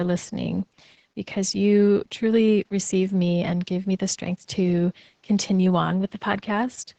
listening because you truly receive me and give me the strength to continue on with the podcast.